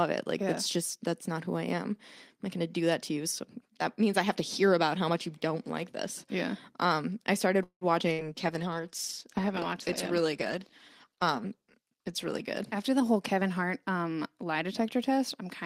it. Like yeah. that's just that's not who I am. I'm not gonna do that to you. So that means I have to hear about how much you don't like this. Yeah. Um, I started watching Kevin Hart's. I haven't watched. It's yet. really good. Um, it's really good. After the whole Kevin Hart um lie detector test, I'm kind